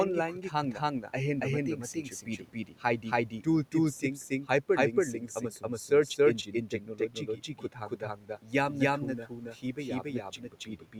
ꯑꯣꯟꯂꯥꯏꯟꯒꯤ ꯈꯨꯊꯥꯡꯅ ꯑꯍꯦꯟꯕ ꯃꯇꯦꯡꯁꯤꯡꯁꯨ ꯄꯤꯔꯤ ꯍꯥꯢꯗꯤ ꯇꯨꯜꯇꯤꯞꯁꯤꯡ, ꯍꯥꯏꯄꯔꯂꯤꯡꯛꯁꯤꯡ, ꯑꯃꯁꯨꯡ ꯁꯔꯆ ꯏꯟꯖꯤꯟ ꯇꯦꯛꯅꯣꯂꯣꯖꯤꯒꯤ ꯈꯨꯠꯊꯥꯡꯗ ꯌꯥꯝꯅ ꯊꯨꯅ ꯊꯤꯕ ꯌꯥꯕꯅꯆꯤꯡꯕ ꯄꯤꯔꯤ꯫